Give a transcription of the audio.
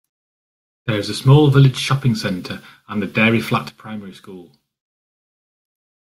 There is a small village shopping centre and the Dairy Flat Primary School.